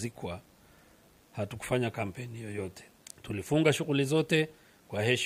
kuzikwa, hatukufanya kampeni yoyote, tulifunga shughuli zote kwa